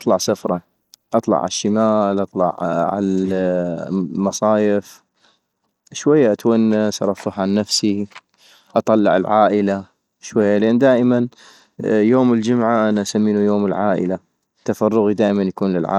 اطلع سفرة ، اطلع عالشمال ، اطلع عالمصايف ، شوية اتونس ارفه عن نفسي - اطلع العائلة شوية، لان دائما يوم الجمعة أنا اسمينو يوم العائلة ،تفرغي دائما يكون